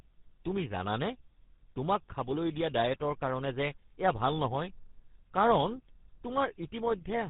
তুমি জানানে তোমাক খাবলৈ দিয়া ডায়েটৰ কাৰণে যে এয়া ভাল নহয় কাৰণ তোমাৰ ইতিমধ্যে